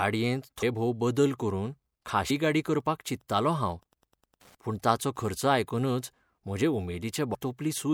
गाडयेंत थोडेभोव बदल करून खाशेली गाडी करपाक चिंत्तालों हांव. पूण ताचो खर्च आयकूनच म्हजे उमेदीच्या तोंपली सूय...